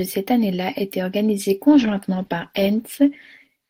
de cette année-là était organisée conjointement par Henze